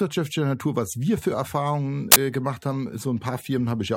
betriebswirtschaftlicher Natur, was wir für Erfahrungen äh, gemacht haben. So ein paar Firmen habe ich ja